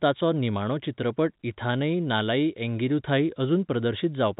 ताचो निमाणो चित्रपट इथानई नालाई एंगीरुथाई अजून प्रदर्शीत जावपाचो